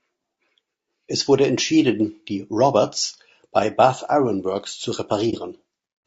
Es wurde entschieden, die "Roberts" bei Bath Iron Works zu reparieren.